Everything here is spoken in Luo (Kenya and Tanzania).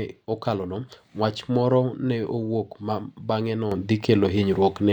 okalono, wach moro ne owuok ma bang`e ne dhikelo hinyruok ne